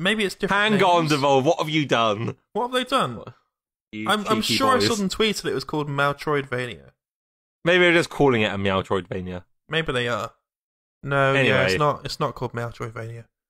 Maybe it's different. Hang names. on, Devolver. What have you done? What have they done? I'm, I'm sure boys. I saw them tweet that it was called Maltroidvania. Maybe they're just calling it a Maltroidvania. Maybe they are. No, anyway. yeah, it's not. It's not called Maltroidvania.